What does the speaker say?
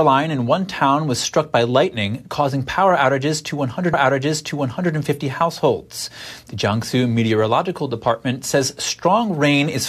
line in one town was struck by lightning, causing power outages to 150 households. The Jiangsu Meteorological Department says strong rain is